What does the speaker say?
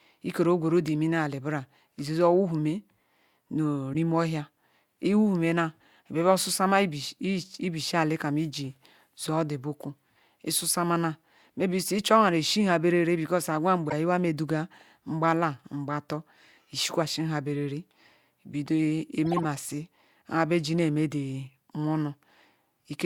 ikero gweru the muni ali nbra e ze zo ohusoma ibishi-ali kam Iji-zo the buku Isusamama maybe lii echu mama eshi nya bere le because agwa angba duga ngba-la ngha-ator ishiwiasi hah nhe benle Idido masi nheji ne emeh the monoh ikeh